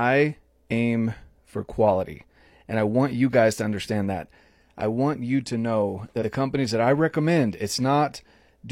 I aim for quality, and I want you guys to understand that. I want you to know that the companies that I recommend, it's not